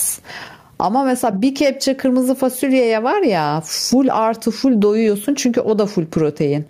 Ama mesela bir kepçe kırmızı fasulyeye var ya full artı full doyuyorsun. Çünkü o da full protein.